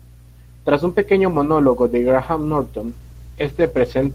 Tras un pequeño monólogo de Graham Norton, este presenta